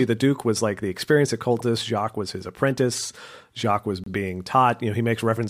mm-hmm. the Duke was like the experienced occultist. Jacques was his apprentice. Jacques was being taught. You know, he makes reference